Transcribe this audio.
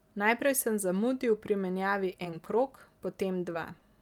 Najprej sem zamudil pri menjavi en krog, potem dva.